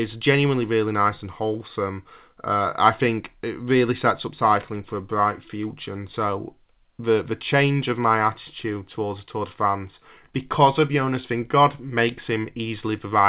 is genuinely really nice and wholesome. Uh, I think it really sets up cycling for a bright future, and so the the change of my attitude towards the Tour de France because of Jonas Vingegaard makes him easily the